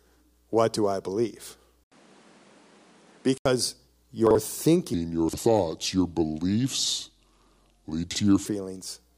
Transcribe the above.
what do I believe? Because your thinking, your thoughts, your beliefs lead to your feelings,